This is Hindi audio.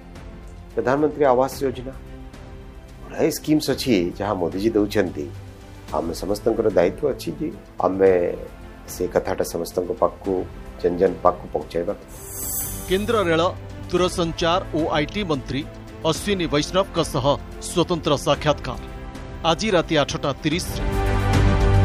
प्रधानमंत्री आवास योजना रहे स्कीम्स अच्छी जहाँ मोदी जी दउछंती आम समस्त दायित्व अच्छी जी आम से कथाटा समस्त पाक जन जन पाक पहुंचाइबा केंद्र रेल दूरसंचार और आईटी मंत्री ଅଶ୍ୱିନୀ ବୈଷ୍ଣବଙ୍କ ସହ ସ୍ୱତନ୍ତ୍ର ସାକ୍ଷାତକାର ଆଜି ରାତି ଆଠଟା ତିରିଶରେ